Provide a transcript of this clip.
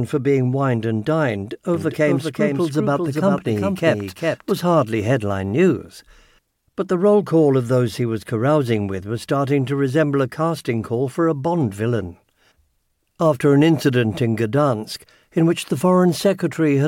for being wined and dined overcame scruples about the company he kept was hardly headline news. But the roll call of those he was carousing with was starting to resemble a casting call for a Bond villain. After an incident in Gdansk, in which the Foreign Secretary had